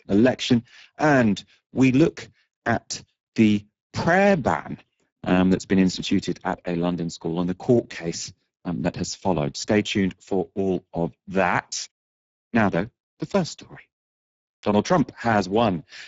election. And we look at the prayer ban um, that's been instituted at a London school and the court case um, that has followed. Stay tuned for all of that. Now, though, the first story. Donald Trump has won